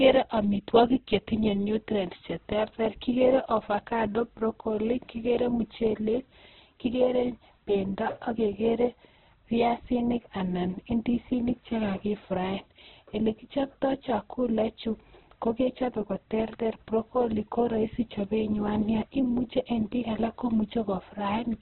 amitwogik che tinye nutrients che terter: kigere avocado, brocolli, kigere muchelek, kigere bendo ak kegere piasinik anan indisinik che kagifraen. Ele kichopto chakula ichu, ko kechobe koterter, broccoli ko roisi chobenywan nyaa, en bik alak komuche kofraen